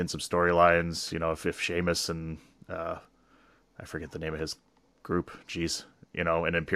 some storylines. You know, if if Sheamus and uh, I forget the name of his group, jeez, you know, and